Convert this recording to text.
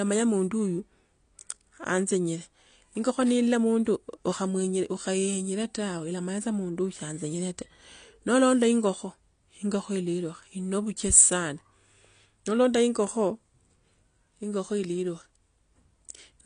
manya mundu huyu, yanyelee. Ingokho nelola mundu, khu kha mwenye khokhaenyele tawe ila manya sa mundu huyu sa yanyele ta. No olonda ingokho, ingokho ilelikha, inopuche sana, no londa ingokho, ingokho iliiro,